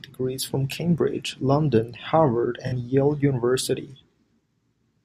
degrees from Cambridge, London, Harvard, and Yale universities.